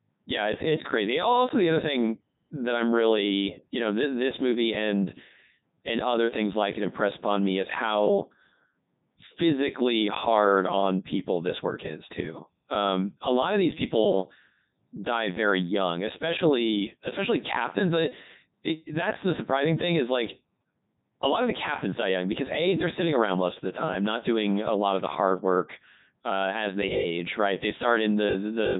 yeah, it's it's crazy. Also, the other thing that I'm really you know th- this movie and and other things like it impress upon me is how physically hard on people this work is too. Um, a lot of these people die very young, especially especially captains. it, that's the surprising thing is like a lot of the captains die young because a they're sitting around most of the time, not doing a lot of the hard work uh, as they age. Right, they start in the the